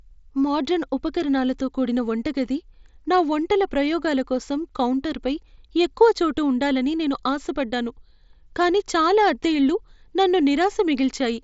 Modern ఉపకరణాలతో కూడిన వంటగది, నా వంటల ప్రయోగాల కోసం కౌంటర్పై ఎక్కువ చోటు ఉండాలని నేను ఆశపడ్డాను, కానీ చాలా అద్దె ఇళ్ళు నన్ను నిరాశ మిగిల్చాయి.